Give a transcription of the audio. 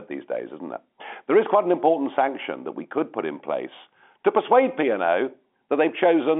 these days, isn't it? There is quite an important sanction that we could put in place to persuade P&O that they've chosen